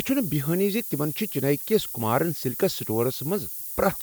مےٚچھنہٕ بٮ۪یہانٕے زِ تِمن چھِ چنیی کس کمارن سلکس سٹورس منٛز پرٛیتھ